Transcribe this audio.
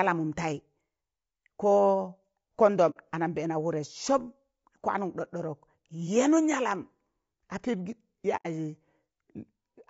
yalamụm taị ko kọndọm anembeena wụde sọb kwanum ɗọk dọ ɗọk yelụn yalam a pịp gị yaz